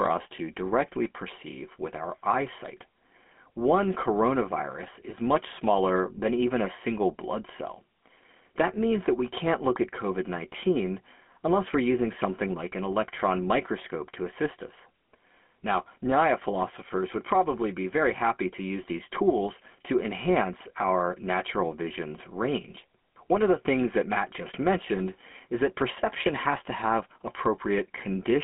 us to directly perceive with our eyesight. One coronavirus is much smaller than even a single blood cell. That means that we can't look at COVID 19 unless we're using something like an electron microscope to assist us. Now, Nyaya philosophers would probably be very happy to use these tools to enhance our natural vision's range. One of the things that Matt just mentioned is that perception has to have appropriate conditions